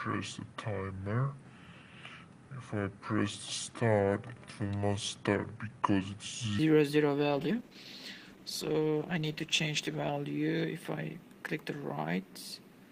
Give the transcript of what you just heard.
press the timer if I press start it will not start because it's zero zero value so I need to change the value if I click the right